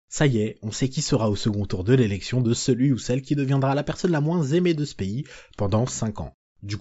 Ça y est, on sait qui sera au second tour de l'élection de celui ou celle qui deviendra la personne la moins aimée de ce pays pendant 5 ans. Du